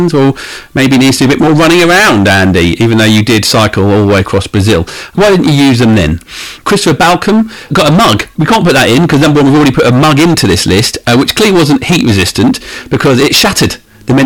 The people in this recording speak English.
or maybe needs to do a bit more running around, Andy, even though you did cycle all the way across Brazil. Why didn't you use them then? Christopher Balcom got a mug. We can't put that in because number one, we've already put a mug into this list, uh, which clearly wasn't heat resistant because it shattered the minute